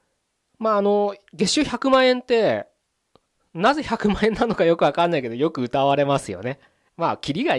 まああの月収100万円ってなぜ100万円なのかよくわかんないけどよく歌われますよね。まあキリが